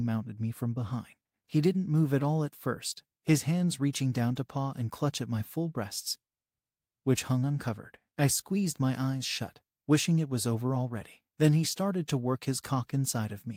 mounted me from behind. He didn't move at all at first, his hands reaching down to paw and clutch at my full breasts, which hung uncovered. I squeezed my eyes shut, wishing it was over already. Then he started to work his cock inside of